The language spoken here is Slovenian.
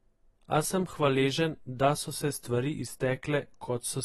A sem hvaležen, da so se stvari iztekle, kot so